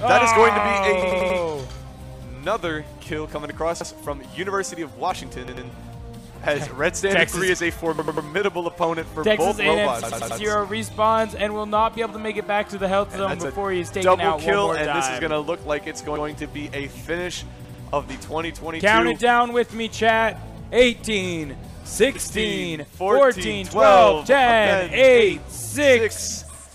that oh. is going to be oh. another kill coming across from University of Washington as Red Standard Texas. 3 is a formidable opponent for Texas both robots. Texas A&M Zero respawns and will not be able to make it back to the health and zone before he's taken double out kill, and time. this is going to look like it's going to be a finish of the 2022. Count it down with me, chat. 18, 16, 14, 14, 12, 10, 8, 6,